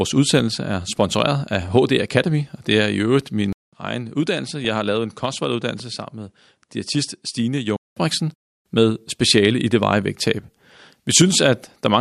vores udsendelse er sponsoreret af HD Academy, og det er i øvrigt min egen uddannelse. Jeg har lavet en kostvalguddannelse sammen med diætist Stine Jung Albrechtsen med speciale i det veje vægttab. Vi synes, at der mangler